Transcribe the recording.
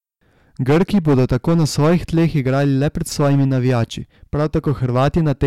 Grki bodo tako na svojih tleh igrali le pred svojimi navijači, prav tako Hrvati na